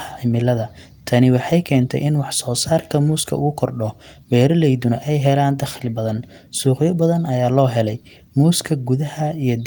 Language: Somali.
cimilada. Tani waxay keentay in wax-soo-saarka muuska uu kordho, beeraleyduna ay helaan dakhli badan. Suuqyo badan ayaa loo helay muuska, gudaha iyo